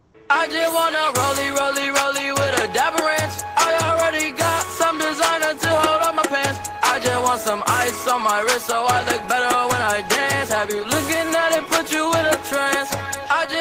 I just wanna rollie, rollie, rollie with a dapper ranch. I already got some designer to hold on my pants. I just want some ice on my wrist so I look better when I dance. Have you looking at it, put you